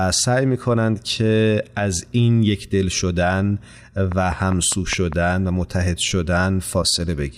سعی می کنند که از این یک دل شدن و همسو شدن و متحد شدن فاصله